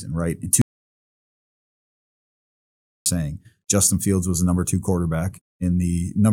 right? In saying? Justin Fields was the number two quarterback in the number